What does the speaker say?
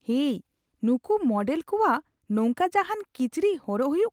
ᱦᱮᱭ ! ᱱᱩᱝᱠᱩ ᱢᱚᱰᱮᱞ ᱠᱚᱣᱟᱜ ᱱᱚᱝᱠᱟ ᱡᱟᱦᱟᱱ ᱠᱤᱪᱨᱤᱡ ᱦᱚᱨᱚᱜ ᱦᱩᱭᱩᱜ